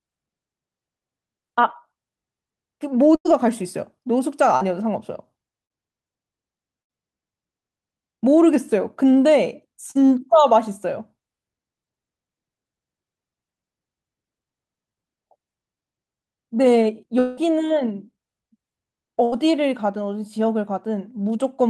아, 그 모두가 갈 수 있어요. 노숙자가 아니어도 상관없어요. 모르겠어요. 근데 진짜 맛있어요. 네, 여기는 어디를 가든 어디 지역을 가든 무조건